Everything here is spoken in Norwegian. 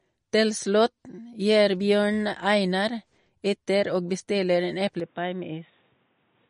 Til slutt gir Bjørn Einar etter og bestiller en eplepai med is.